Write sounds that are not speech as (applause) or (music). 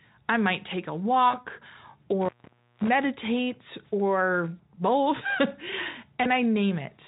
I might take a walk or meditate or both, (laughs) and I name it.